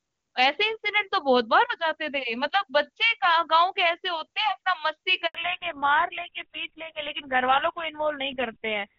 ऐसे इंसिडेंट तो बहुत बार हो जाते थे मतलब बच्चे का- गांव के ऐसे होते हैं अपना मस्ती कर लेंगे मार लेंगे पीट लेंगे लेकिन घर वालों को इन्वॉल्व नहीं करते हैं